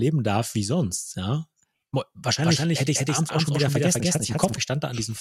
erleben darf wie sonst, ja. Wahrscheinlich hätte ich es abends auch schon wieder vergessen. Ich hatte es im Kopf, ich stand da an diesen